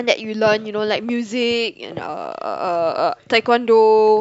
that you learn you know like music and uh uh uh taekwondo